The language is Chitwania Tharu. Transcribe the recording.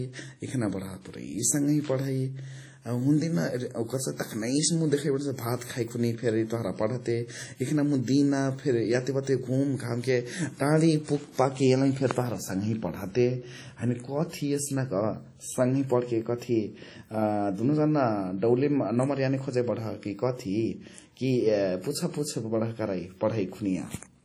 । यखना बणहा पुरइ सङ्हही पणइ । तखानइ से मुइ देखइ बणसु, भात खाइ खुन्हिया फेरी तोहरा पणते यखना मुइ दिना फेरी याते वाते घुम घाम के टाणी पुग्पाग्के यलही फेनी तोहरा सघही पणह ते । हैने कथी एस्नका सघही पणह के दुनुहु जाना डउले नम्मर याने खजइ बणहा कि कथी कि पुछ पुछ बणहा करइ पणइ कि खुन्हिया ।